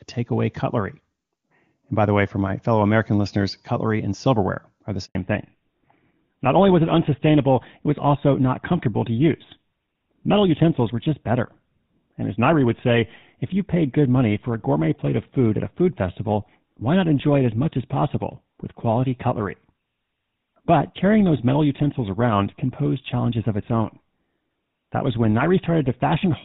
takeaway cutlery. And by the way, for my fellow American listeners, cutlery and silverware are the same thing. Not only was it unsustainable, it was also not comfortable to use. Metal utensils were just better. And as Nairi would say, if you paid good money for a gourmet plate of food at a food festival, why not enjoy it as much as possible with quality cutlery? But carrying those metal utensils around can pose challenges of its own. That was when Nairi started to fashion